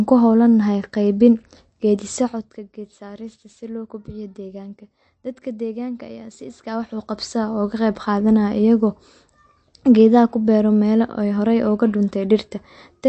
kuhowlanahy qeybin geedi socodka geet saarista si loo kobciyo dheeganka, dadka deeganka ayaa si iska wax u qabsadaa oo u qeyb qadanayaan ayagoo ku beero geda melaha horey ooga dhuntay dhirta tani